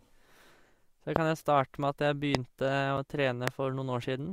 Så da kan jeg starte med at jeg begynte å trene for noen år siden.